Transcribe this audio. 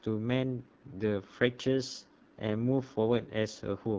to mend the fractures and move forward as A whole